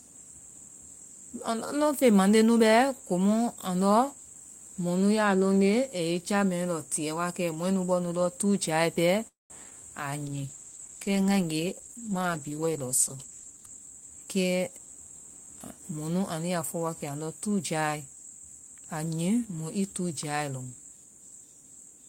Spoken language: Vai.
ndɔndɔ lɔn fen mande nu bɛ komu andɔ mɔ nu yaa lɔndee, ayɛi ja mɛɛ lɔ tiyɛ wa kɛ, mɔɛ bɔɔ nu lɔ, tuu jaae pɛɛ, aa nui kɛ ŋgaegee maa bihi wae lɔ sɔ. kɛ mɔnu, anu yaa fɔ wakɛ and lɔ tuu jaae, a nyi mɔ i tuu jaae lɔn.